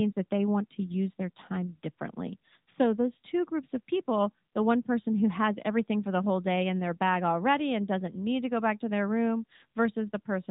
means that they want to use their time differently. So, those two groups of people the one person who has everything for the whole day in their bag already and doesn't need to go back to their room versus the person